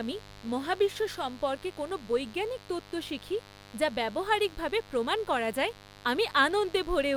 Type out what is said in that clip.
আমি মহাবিশ্ব সম্পর্কে কোনো বৈজ্ঞানিক তত্ত্ব শিখি যা ব্যবহারিকভাবে প্রমাণ করা যায়, আমি আনন্দে ভরে